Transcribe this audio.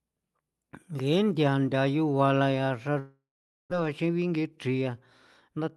Ngee nthia ntha yugua la ya xra bixin bingee chrin yaa nda